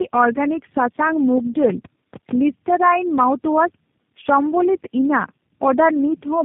organic ᱥᱟᱥᱟᱝ ᱢᱩᱠ ᱰᱟᱹᱞ ᱞᱤᱥᱴᱮᱨᱟᱭᱤᱱ ᱢᱟᱣᱩᱛᱷᱣᱟᱥ ᱥᱚᱢᱵᱚᱞᱤᱛᱚ ᱤᱧᱟᱜ ᱚᱰᱟᱨ ᱱᱤᱛᱦᱚ